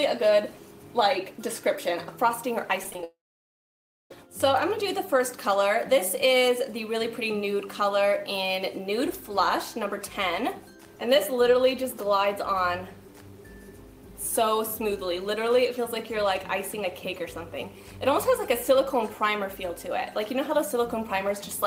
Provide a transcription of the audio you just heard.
a good like description, frosting or icing so I'm gonna do the first color. This is the really pretty nude color in Nude Flush, number 10. And this literally just glides on so smoothly. Literally, it feels like you're like icing a cake or something. It almost has like a silicone primer feel to it. Like, you know how those silicone primers just